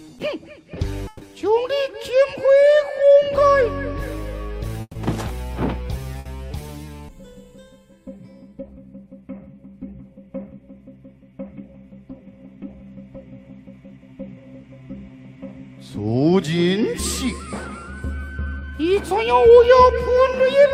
将回。苏金喜，你怎样我要